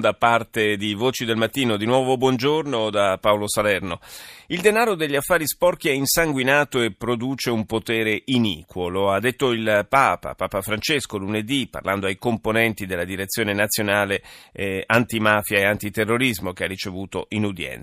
parte di Voci del Mattino. Di nuovo buongiorno da Paolo Salerno. Il denaro degli affari sporchi è insanguinato e produce un potere iniquo, lo ha detto il Papa, Papa Francesco, lunedì, parlando ai componenti della Direzione Nazionale eh, Antimafia e Antiterrorismo che ha ricevuto in udienza.